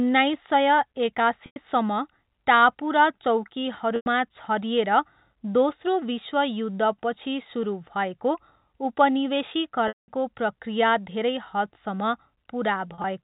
उन्नाइस सय एकासीसम्म, टापु र चौकीहरूमा छरिएर दोस्रो विश्वयुद्धपछि सुरु भएको उपनिवेशीकरणको प्रक्रिया धेरै हदसम्म पुरा भएको